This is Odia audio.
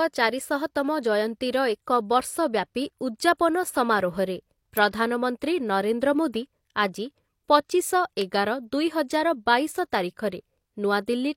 ଚାରିଶହ ତମ ଜୟନ୍ତୀର ଏକ ବର୍ଷବ୍ୟାପୀ ଉଦ୍‌ଯାପନ ସମାରୋହରେ ପ୍ରଧାନମନ୍ତ୍ରୀ ନରେନ୍ଦ୍ର ମୋଦି ଆଜି ପଚିଶ ଏଗାର ଦୁଇହଜାର ବାଇଶ ତାରିଖରେ ନୂଆଦିଲ୍ଲୀ